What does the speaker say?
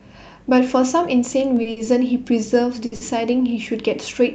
but for some insane reason he perseveres deciding he should get straight